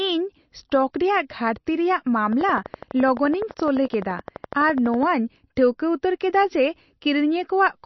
ᱤᱧ ᱥᱴᱚᱠ ᱨᱮᱭᱟᱜ ᱜᱷᱟᱹᱴᱛᱤ ᱨᱮᱭᱟᱜ ᱢᱟᱢᱞᱟ ᱞᱚᱜᱚᱱᱤᱧ ᱥᱚᱞᱦᱮ ᱠᱮᱫᱟ, ᱟᱨ ᱱᱚᱣᱟᱧ ᱴᱷᱟᱹᱣᱠᱟᱹ ᱩᱛᱟᱹᱨ ᱠᱮᱫᱟ ᱡᱮ ᱠᱤᱨᱤᱧᱤᱭᱟᱹ ᱠᱚᱣᱟᱜ